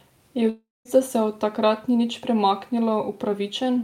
Je da se od takrat ni nič premaknilo, upravičen?